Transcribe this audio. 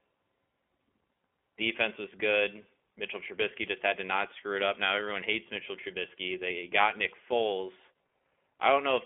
Defense was good. Mitchell Trubisky just had to not screw it up. Now everyone hates Mitchell Trubisky. They got Nick Foles. I don't know if